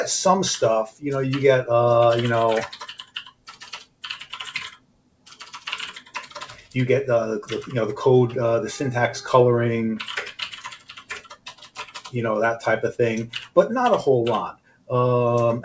some stuff, you know, you get, uh, you know, you get uh, the, the, you know the code, uh, the syntax coloring, you know that type of thing, but not a whole lot. Um,